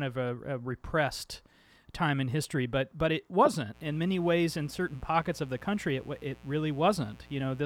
of a, a repressed time in history, but but it wasn't. In many ways, in certain pockets of the country, it it really wasn't. You know,